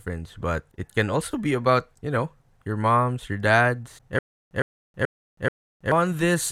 boyfriends, but it can also be about, you know, your moms, your dads. On this